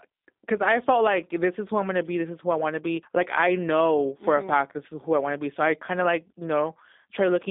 because I felt like this is who I'm gonna be, this is who I wanna be. Like I know for mm-hmm. a fact this is who I wanna be. So I kinda like, you know, try looking